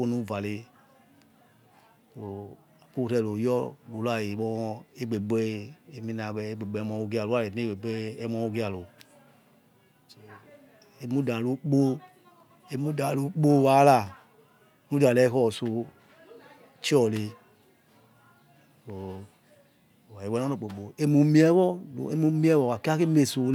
nuvare aburero yor rurare moi egbe emor ugiaro emutarukpo emu darukpo wara nuda rekhotso choi re wehinpr emumie wo okhakira emesore